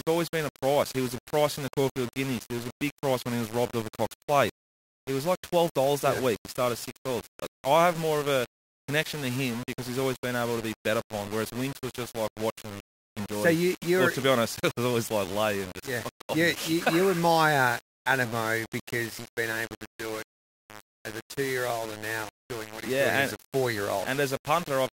always been a price. He was a price in the Caulfield Guineas. He was a big price when he was robbed of a Cox plate. He was like twelve dollars that yeah. week. He started six dollars. I have more of a connection to him because he's always been able to be bet upon. Whereas Winx was just like watching, enjoy. So you, you, well, to be honest, it was always like lay and just. Yeah, oh, you, you, you, admire Anamoe because he's been able to do it. Um, as a two-year-old, and now doing what he's yeah, doing and, as a four-year-old, and as a punter, I've